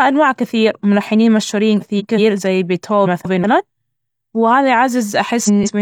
أنواع كثير ملحنين مشهورين كثير زي بيتهوفن مثلا وهذا يعزز أحس من